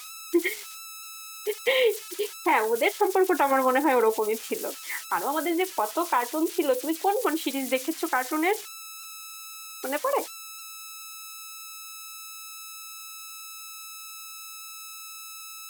হ্যাঁ ওদের সম্পর্কটা আমার মনে হয় ওরকমই ছিল আরো আমাদের যে কত কার্টুন ছিল তুমি কোন কোন সিরিজ দেখেছো কার্টুনের মনে পড়ে